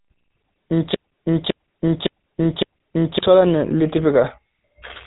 nchooki ooltualan litipika